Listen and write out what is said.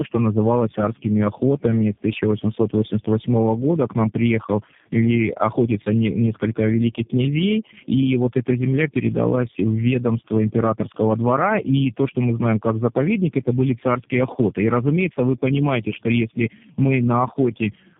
что называлось арскими охотами. С 1888 года к нам приехал ли охотиться не, несколько великих князей, и вот эта земля передалась в ведомство императорского двора, и то, что мы знаем как заповедник, это были царские охоты. И, разумеется, вы понимаете, что если мы на охоте,